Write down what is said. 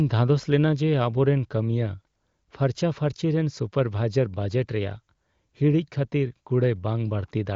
ᱫᱷᱟᱫᱚᱥ ᱞᱮᱱᱟ ᱡᱮ ᱟᱵᱚᱨᱮᱱ ᱠᱟᱹᱢᱤᱭᱟᱹ ᱯᱷᱟᱨᱪᱟᱼᱯᱷᱟᱨᱪᱤ ᱨᱮᱱ ᱥᱩᱯᱟᱨᱵᱷᱟᱭᱡᱟᱨ ᱵᱟᱡᱮᱴ ᱨᱮᱭᱟᱜ ᱦᱤᱲᱤᱡ ᱠᱷᱟᱹᱛᱤᱨ ᱠᱩᱲᱟᱹᱭ ᱵᱟᱝ ᱵᱟᱹᱲᱛᱤ